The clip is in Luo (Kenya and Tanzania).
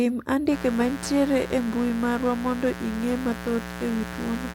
lim andike manitiere e mbui marwa mondo ing'e mathoth ewi tuono